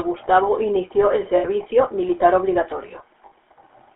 Gustavo inició el servicio militar obligatorio.